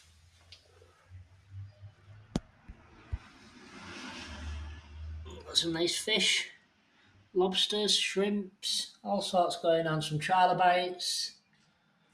some nice fish, lobsters, shrimps, all sorts going on. Some trilobites,